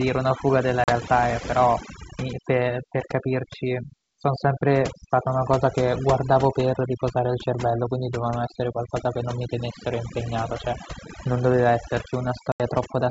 dire una fuga della realtà, eh, però eh, per, per capirci, sono sempre stata una cosa che guardavo per riposare il cervello, quindi dovevano essere qualcosa che non mi tenessero impegnato, cioè non doveva esserci una storia troppo da